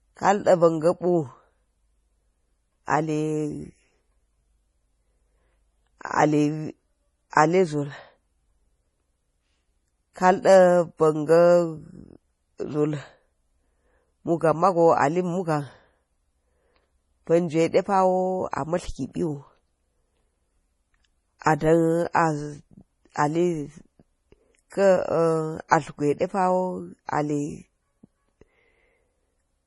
ka̱lla̱ ba̱n ga̱ puu, ali, ali ali zull, kalɗa banga̱ zull muga̱n ma̱go ali muga̱n, ba̱n jwai ɗepa̱wo a mtlar gipiu, ada̱na a ka atlar gwa̱i ɗepa̱wo ali